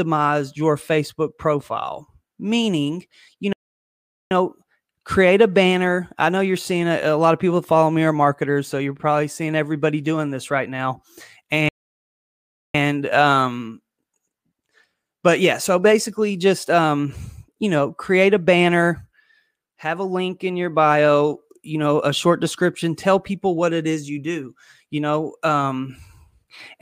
optimize your Facebook profile, meaning, you know, create a banner. I know you're seeing a, a, lot of people follow me are marketers, so you're probably seeing everybody doing this right now and um but yeah so basically just um you know create a banner have a link in your bio you know a short description tell people what it is you do you know um